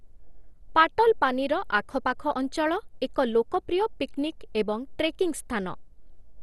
ପାଟଲପାନିର ଆଖପାଖ ଅଞ୍ଚଳ ଏକ ଲୋକପ୍ରିୟ ପିକନିକ୍ ଏବଂ ଟ୍ରେକିଂ ସ୍ଥାନ ।